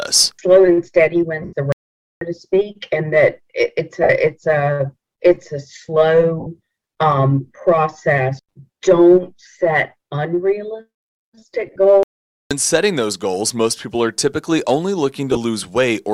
Slow and steady wins the so to speak, and that it's a it's a it's a slow um, process. Don't set unrealistic realistic goals. When setting those goals, most people are typically only looking to lose weight or